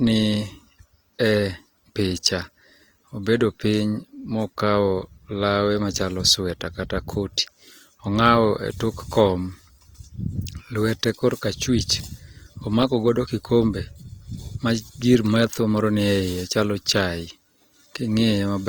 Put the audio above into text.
ni e picha, obedo piny mokawo lawe machalo sweta kata koti onga'we e tok kom, lwete kor ka chwich omako godo kikombe magir metho moro nie hiye machalo chaye kingi'ye maber